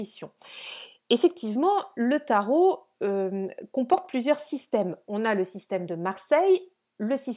intuition. Effectivement, le tarot euh, comporte plusieurs systèmes. On a le système de Marseille, le